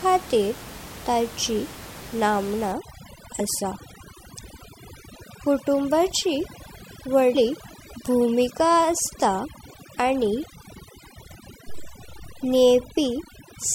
ताची नमणा असा। कुटुंबाची वाढली भूमिका अस्तां आनी न्येपी